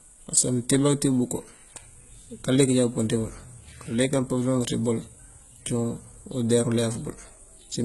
pasëkë mtibëba këtbul kalik, nja këpëndi kalik kampënkung ţi bul ciwuŋ udiar uliaf bul,